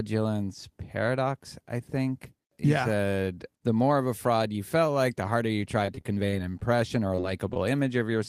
fraudulence paradox, I think. He yeah. said, the more of a fraud you felt like, the harder you tried to convey an impression or likable image of yourself